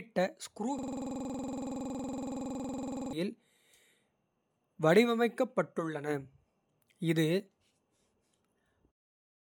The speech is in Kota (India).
ஸ்க்ரூ வகையில். வடிவமைக்கப்பட்டுள்ளன இது பல்வேறு